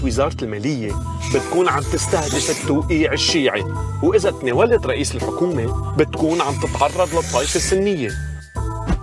وزارة المالية بتكون عم تستهدف التوقيع الشيعي وإذا تناولت رئيس الحكومة بتكون عم تتعرض للطائفة السنية